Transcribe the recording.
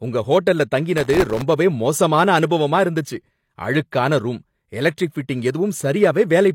உங்க ஹோட்டல்ல தங்கினது ரொம்பவே மோசமான அனுபவமா இருந்துச்சு, அழுக்கான ரூம், எலக்ட்ரிக் ஃபிட்டிங் எதுவும் சரியாவே வேலை